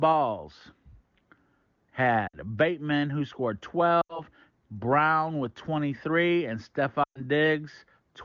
balls. Had Bateman, who scored 12, Brown with 23, and Stefon Diggs,